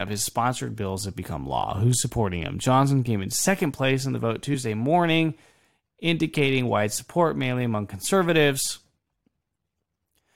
of his sponsored bills have become law. Who's supporting him? Johnson came in second place in the vote Tuesday morning, indicating wide support, mainly among conservatives.